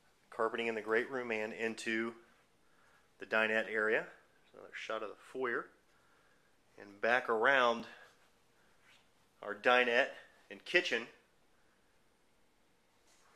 carpeting in the great room and into the dinette area. another shot of the foyer. And back around our dinette and kitchen